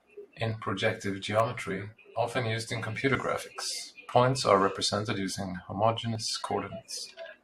In projective geometry, often used in computer graphics, points are represented using homogeneous coordinates.